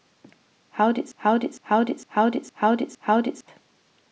how did